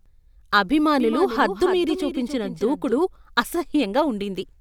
అభిమానులు హద్దుమీరి చూపించిన దూకుడు అసహ్యంగా ఉండింది.